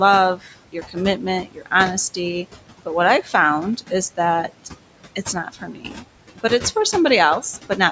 love, your commitment, your honesty. But what I found is that it's not for me, but it's for somebody else, but not